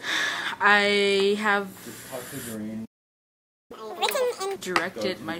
I have written and directed my